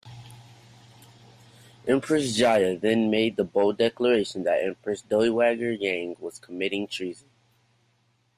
Empress Jia then made the bold declaration that Empress Dowager Yang was committing treason.